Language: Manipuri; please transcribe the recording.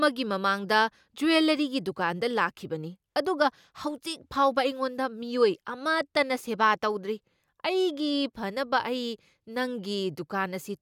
ꯑꯃꯒꯤ ꯃꯃꯥꯡꯗ ꯖꯨꯋꯦꯜꯂꯔꯤꯒꯤ ꯗꯨꯀꯥꯟꯗ ꯂꯥꯛꯈꯤꯕꯅꯤ ꯑꯗꯨꯒ ꯍꯧꯖꯤꯛ ꯐꯥꯎꯕ ꯑꯩꯉꯣꯟꯗ ꯃꯤꯑꯣꯏ ꯑꯃꯠꯇꯅ ꯁꯦꯕ ꯇꯧꯗꯔꯤ ꯫ ꯑꯩꯒꯤ ꯐꯅꯕ ꯑꯩ ꯅꯪꯒꯤ ꯗꯨꯀꯥꯟ ꯑꯁꯤ